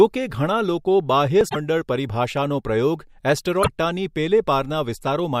કે ઘણા લોકો બાહ્ય સૂર્યમંડળ પરિભાષાનો પ્રયોગ એસ્ટરોઈડ પટ્ટાની પેલે પારના વિસ્તારો